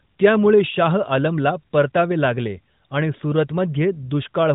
त्यामुळे शाह आलमला परतावे लागले आणि सुरतमध्ये दुष्काळ